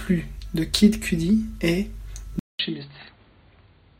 incluent ' de Kid Cudi, et ' d'Alchemists.